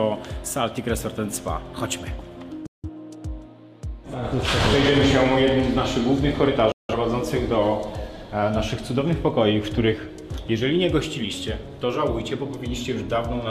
po Saltic Resort Spa. Chodźmy. Przejdziemy się jednym z naszych głównych korytarzy prowadzących do e, naszych cudownych pokoi, w których jeżeli nie gościliście, to żałujcie, bo powinniście już dawno u